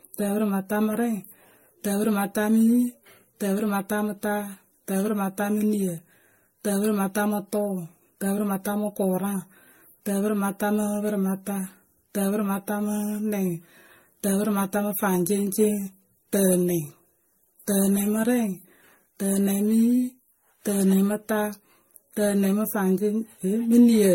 tǝpǝrɩmata mǝ rɛŋ, tǝpǝrɩmata mǝ yi, tǝpǝrɩmata mǝ ta, tǝpǝrɩmata mǝ niǝ, tǝpǝrɩmata mǝ tʊʊ, tǝpǝrɩmata mǝ kʊraŋ, tǝpǝrɩmata mǝ pǝrɩmata, tǝpǝrɩmata mǝ nɛŋ, tǝpǝrɩmata mǝ faŋceŋceŋ,. tǝnɛŋ, tǝnɛŋ mǝ rɛŋ, tǝnɛŋ mǝ yi, tǝnɛŋ mǝ ta tǝnɛŋ mǝ niǝ,